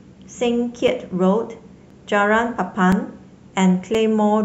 Seng Kiat Road Jalan Papan and Claymore